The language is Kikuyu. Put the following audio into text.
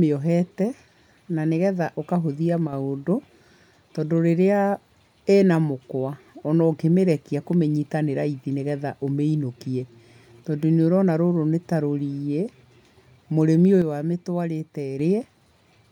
ũmĩohete, na nĩgetha ũkahũthia maũndũ tondũ rĩrĩa ĩna mũkwa ona ũngĩmĩrekia kũmĩnyita nĩ raithi nĩgetha ũmĩinũkie. Tondũ nĩ ũrona rũrũ nĩ ta rũriĩ mũrĩmi ũyũ amĩtwarĩte ĩrĩe